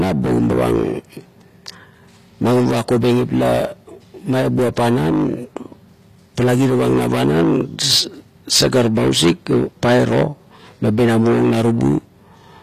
bo ogimavang magimavang kobenip la meabua panan pala kinavang na panan sagar ba usik pairo leba una muvang narubu,